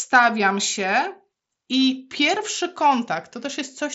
przedstawiam się i pierwszy kontakt, to też jest coś,